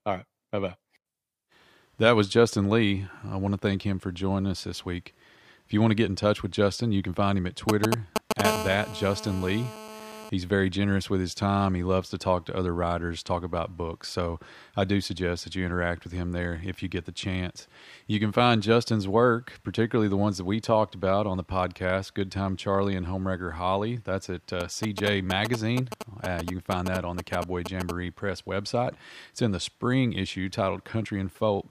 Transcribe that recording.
All right. Bye bye. That was Justin Lee. I want to thank him for joining us this week. If you want to get in touch with Justin, you can find him at Twitter at that Justin Lee he's very generous with his time. He loves to talk to other writers, talk about books. So I do suggest that you interact with him there if you get the chance. You can find Justin's work, particularly the ones that we talked about on the podcast Good Time Charlie and Homewrecker Holly. That's at uh, CJ Magazine. Uh, you can find that on the Cowboy Jamboree Press website. It's in the spring issue titled Country and Folk.